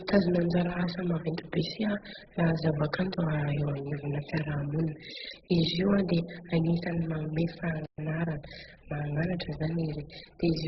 Mitazona anjara asa maventy be si an zava-kanto eo agnivona fiaharamonina. Izy Io an de agnisany magnome fagnanara. Magnatra zany izy. De izy